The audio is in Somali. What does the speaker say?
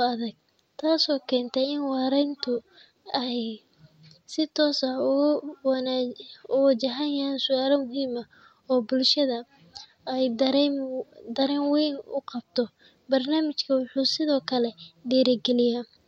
adag, taas oo keenta in martidu ay si toos ah u wajahaan su’aalo muhiim ah oo bulshadu ay dareen weyn u qabto. Barnaamijku wuxuu sidoo kale dhiirrigeliyaa